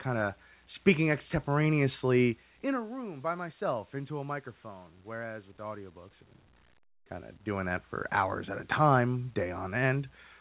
kind of speaking extemporaneously in a room by myself into a microphone. Whereas with audiobooks, I've been kind of doing that for hours at a time, day on end.